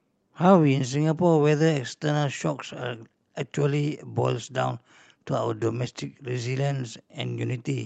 how we in Singapore weather external shocks actually boils down to our domestic resilience and unity